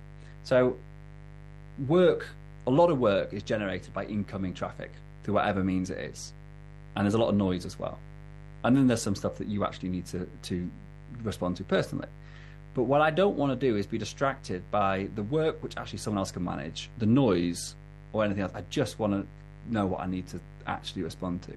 So work a lot of work is generated by incoming traffic through whatever means it is. And there's a lot of noise as well. And then there's some stuff that you actually need to, to respond to personally. But what I don't want to do is be distracted by the work which actually someone else can manage, the noise or anything else. I just want to know what I need to actually respond to.